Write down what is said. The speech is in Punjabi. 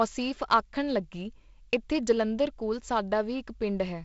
ਤੌਸੀਫ਼ ਆਖਣ ਲੱਗੀ, ਇੱਥੇ ਜਲੰਧਰ ਕੋਲ ਸਾਡਾ ਵੀ ਇੱਕ ਪਿੰਡ ਹੈ.